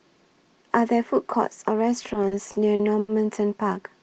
Are There Food Courts Or restaurants near Normanton Park